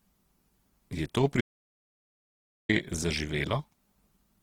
Je to zaživelo?